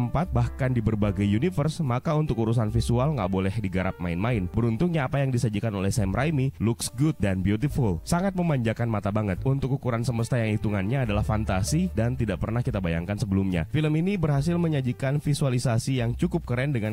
tempat bahkan di berbagai universe, maka untuk urusan visual nggak boleh digarap main-main. Beruntungnya apa yang disajikan oleh Sam Raimi looks good dan beautiful. Sangat memanjakan mata banget untuk ukuran semesta yang hitungannya adalah fantasi dan tidak pernah kita bayangkan sebelumnya. Film ini berhasil menyajikan visualisasi yang cukup keren dengan